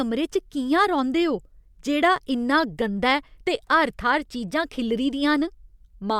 कमरे च कि'यां रौंह्दे ओ जेह्ड़ा इन्ना गंदा ऐ ते हर थाह्‌र चीजां खिल्लरी दियां न? मां